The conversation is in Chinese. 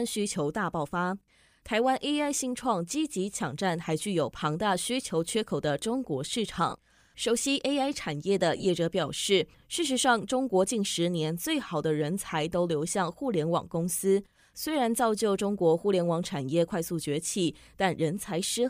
需求大爆发。台湾 AI 新创积极抢占还具有庞大需求缺口的中国市场。熟悉 AI 产业的业者表示，事实上，中国近十年最好的人才都流向互联网公司。虽然造就中国互联网产业快速崛起，但人才失